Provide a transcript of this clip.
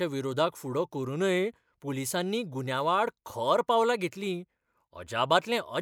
विरोधाक फुडो करूनय पुलीसांनी गुन्यांवाआड खर पावलां घेतलीं! अजापांतलें